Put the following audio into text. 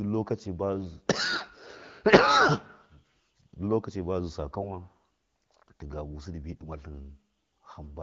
lokaci duk lokaci ba zusa kon won ta busɨ tiga busi dibɨ ɗima tlin hom mba